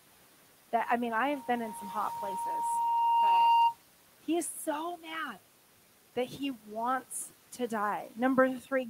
that, I mean, I have been in some hot places, but he is so mad that he wants to die. Number three,